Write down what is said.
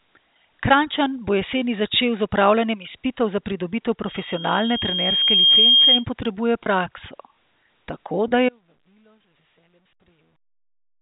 Kranjčan bo jeseni začel z opravljanjem izpitov za pridobitev profesionalne trenerske licence in potrebuje prakso, tako da